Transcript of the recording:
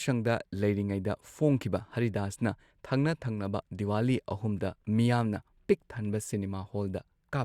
ꯂꯩꯔꯤꯉꯩꯗ ꯐꯣꯡꯈꯤꯕ ꯍꯔꯤꯗꯥꯁꯅ ꯊꯪꯅ ꯊꯪꯅꯕ ꯗꯤꯋꯥꯂꯤ ꯑꯍꯨꯝꯗ ꯃꯤꯌꯥꯝꯅ ꯄꯤꯛꯊꯟꯕ ꯁꯤꯅꯦꯃꯥ ꯍꯣꯜꯗ